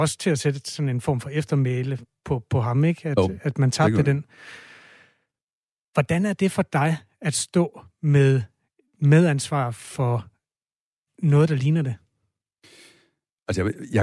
også til at sætte sådan en form for eftermæle på, på ham, ikke? At, oh, at man tabte den. Hvordan er det for dig at stå med medansvar for noget, der ligner det? Altså, jeg, jeg